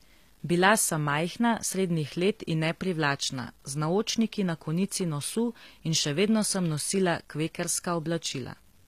Bila sem majhna, srednjih let in neprivlačna, z naočniki na konici nosu, in še vedno sem nosila kvekerska oblačila.